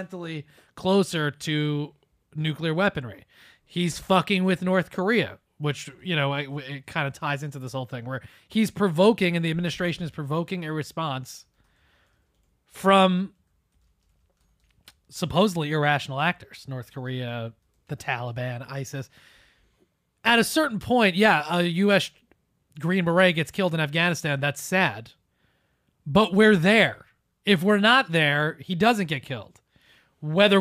incrementally closer to nuclear weaponry. He's fucking with North Korea, which you know it, it kind of ties into this whole thing where he's provoking and the administration is provoking a response from supposedly irrational actors north korea the taliban isis at a certain point yeah a u.s green beret gets killed in afghanistan that's sad but we're there if we're not there he doesn't get killed whether